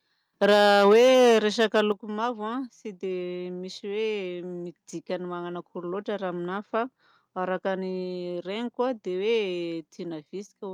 Raha ny hoe resaka loko mavo tsy dia misy hoe dikany magnano akory loatra raha aminahy fa araka ny regniko dia hoe tiana vitsika